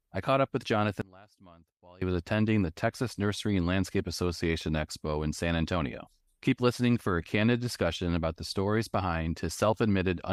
I caught up with Jonathan last month while he was attending the Texas Nursery and Landscape Association Expo in San Antonio. Keep listening for a candid discussion about the stories behind his self admitted